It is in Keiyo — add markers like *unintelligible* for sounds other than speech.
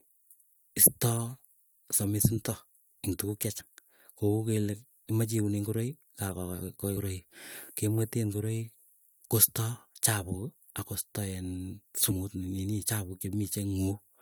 Ista samisunto ing tuku chechang kou kele imache iunee ngoroik *unintelligible* koek ngoik kemwetee ingoroik, kostoo chapuki akostaiin sumut nini chappuk cheng'uu.